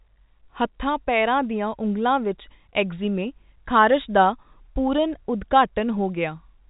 ਹੱਥਾਂ ਪੇਰਾਂ ਦੀਆਂ ਉਂਗਲਾਂ ਵਿਚ ਐਗਜ਼ੀਮੇ (ਖਾਰਸ਼) ਦਾ ਪੁਰਨ ਉਦਘਾਟਨ ਹੋ ਗਿਆ.